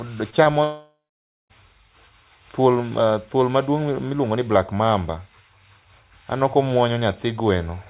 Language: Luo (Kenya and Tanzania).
chamo thuol maduong miluongo ni black mamba aneno komuonyo nyathi gweno